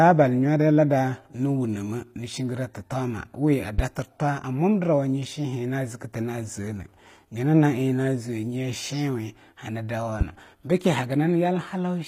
zaa bal nyuryalada nii wunnemea nii shingire thitoma we a datir twaa a mondira wa nyi shenhe naa zikifa naa zeaneh nyina na eing na zea nyi shenuwea hani dawona biki haginani yal halawa